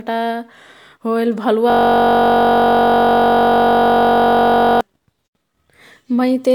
होइल, भलुवा मैते